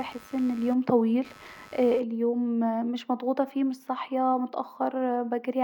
بحس أن اليوم طويل اليوم مش مضغوطة فيه مش صاحيه متأخر وبجري